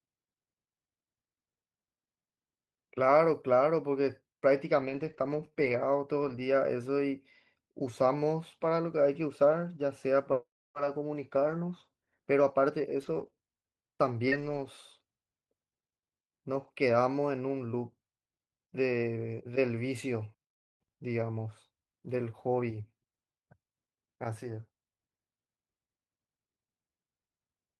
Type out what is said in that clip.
claro, claro, porque prácticamente estamos pegados todo el día a eso y usamos para lo que hay que usar, ya sea pa- para, comunicarnos, pero aparte de eso, también nos, nos quedamos en un loop de, del vicio, digamos, del hobby. Así es,